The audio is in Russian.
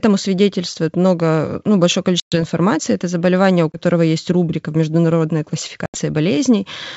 свидетельствует много, ну, большое количество информации. Это заболевание, у которого есть рубрика в международной классификации болезней.